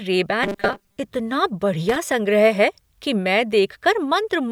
Ray-Ban का इतना बढ़िया संग्रह है कि मैं देख कर मंत्रमुग्ध